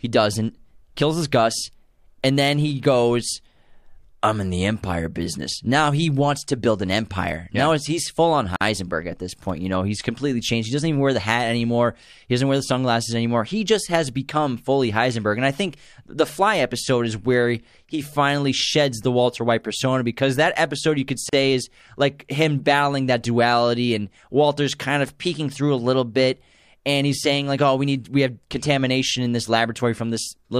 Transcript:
He doesn't. Kills his Gus, and then he goes. I'm in the empire business. Now he wants to build an empire. Yeah. Now he's full on Heisenberg at this point. You know, he's completely changed. He doesn't even wear the hat anymore. He doesn't wear the sunglasses anymore. He just has become fully Heisenberg. And I think the Fly episode is where he finally sheds the Walter White persona because that episode, you could say, is like him battling that duality and Walter's kind of peeking through a little bit and he's saying like, "Oh, we need we have contamination in this laboratory from this little